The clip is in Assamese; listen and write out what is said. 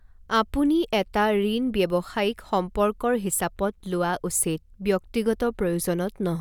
আপুনি এটা ঋণ ব্যৱসায়িক সম্পৰ্কৰ হিচাপত লোৱা উচিত, ব্যক্তিগত প্ৰয়োজনত